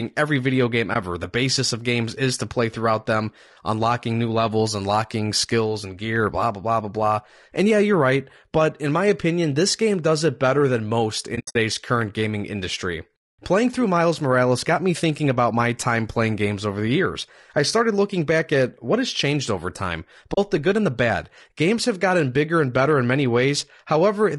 every video game ever. The basis of games is to play throughout them, unlocking new levels, unlocking skills and gear, blah, blah, blah, blah, blah. And yeah, you're right. But in my opinion, this game does it better than most in today's current gaming industry. Playing through Miles Morales got me thinking about my time playing games over the years. I started looking back at what has changed over time, both the good and the bad. Games have gotten bigger and better in many ways, however,